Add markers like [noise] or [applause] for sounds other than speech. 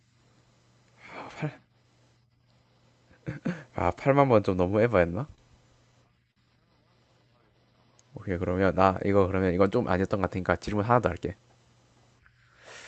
[laughs] 아, 팔, 아, 만번 좀 너무 에바였나? 오케이, 그러면 나 이거 그러면 이건 좀 아니었던 것 같으니까 질문 하나 더 할게.